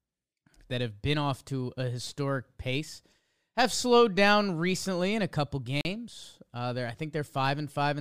that have been off to a historic pace, have slowed down recently in a couple games. Uh, I think they're five and five in